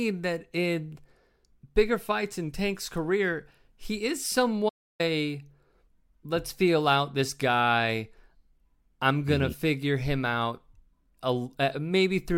that in bigger fights in Tank's career, he is somewhat a let's feel out this guy. I'm going to mm-hmm. figure him out a, uh, maybe through